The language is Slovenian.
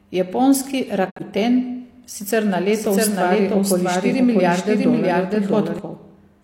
Japonski Rakuten sicer na leto ustvari okoli štiri milijarde dolarjev prihodkov.